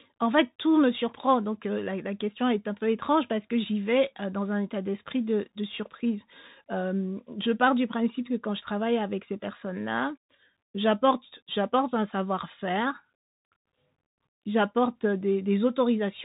en fait, tout me surprend. Donc, euh, la, question est un peu étrange parce que j'y vais euh, dans un état d'esprit de, surprise. Euh, je pars du principe que quand je travaille avec ces personnes-là, j'apporte, un savoir-faire, j'apporte des, autorisations